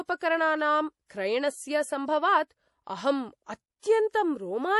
क्रयणस्य सम्भवात् अहं अत्यन्तं